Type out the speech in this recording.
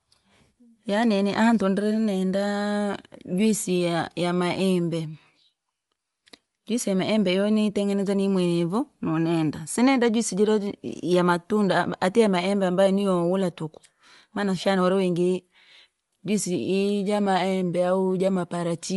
Yaani nini aha- hantu ndiri nenda! Juisi ya yamaembe. Juisi ya maembe iyo nitengeneze ni mwenyvyo monenda, sinenda juisi jira ya matunda ati ya maembe ambayo ni yowala tuku. Maana shana uri wingi! Juisi yii jamaembe au jamaparachichi,